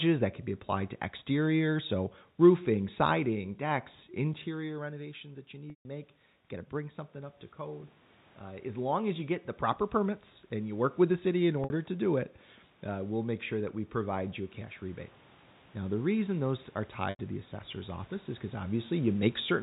that can be applied to exterior, so roofing, siding, decks, interior renovations that you need make. You got to bring something up to code. Uh, as long as you get the proper permits and you work with the city in order to do it, uh, we'll make sure that we provide you a cash rebate. Now, the reason those are tied to the assessor's office is because obviously you make certain